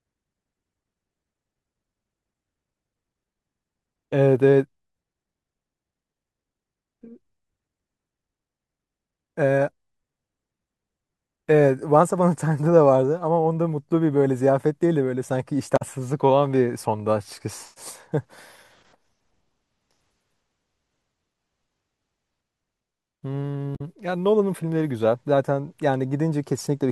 Evet evet. Eee, evet Once Upon a Time'da da vardı ama onda mutlu bir böyle ziyafet değil de böyle sanki iştahsızlık olan bir sondu açıkçası. Hmm, yani Nolan'ın filmleri güzel. Zaten yani gidince kesinlikle bir